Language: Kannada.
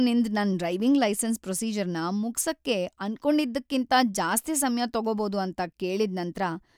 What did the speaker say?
ನನ್ ಡ್ರೈವಿಂಗ್ ಲೈಸೆನ್ಸ್ ಪ್ರೊಸೀಜರ್ನ ಮುಗ್ಸಕ್ಕೆ ಅನ್ಕೊಂಡಿದ್ದಕಿಂತ್ ಜಾಸ್ತಿ ಸಮ್ಯ ತಗೋಬೋದು ಅಂತ ಕೇಳಿದ್ ನಂತ್ರ